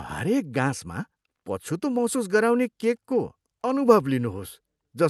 हरेक गाँसमा पछुतो महसुस गराउने केकको अनुभव लिनुहोस्